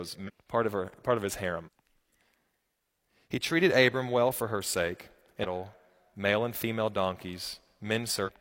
part of, her, part of his harem. He treated Abram well for her sake, cattle, male and female donkeys, men servants,